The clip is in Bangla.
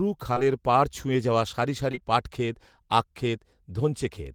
খালের পাড় ছুঁয়ে যাওয়া সারি সারি পাটক্ষেত, আখক্ষেত, ধঞ্চেক্ষেত